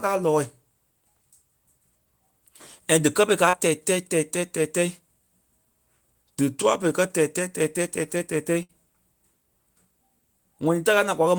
káa lɔɔ̂i. And dí kɛ́ pere kaa tɛi-tɛ́i tɛi-tɛ́i tɛi-tɛ́i dí tua pere kɛ́ tɛi-tɛ́i tɛi-tɛi tɛi-tɛ́i tɛi-téi. ŋɔni ta káa naa kwa